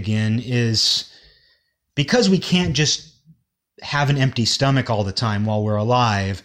again is because we can't just have an empty stomach all the time while we're alive,